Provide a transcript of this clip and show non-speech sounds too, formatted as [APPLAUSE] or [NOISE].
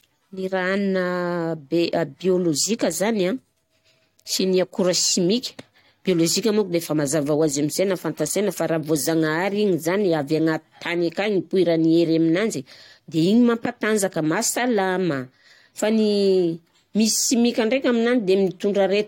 Ny raha hanina be- [HESITATION] biôlôzika zany an sy ny akora simika, biôlôzika manko defa mazava oazy amin'ny sena, fantansena fa raha voazanahary zany avy agnaty tany akagny ipoiran'ny hery aminanjy, de igny mampatanjaka mahasalama, fa ny [HESITATION] misy simika ndraika aminany de mitondra